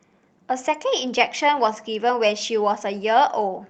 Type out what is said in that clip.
a second injection was given when she was a year old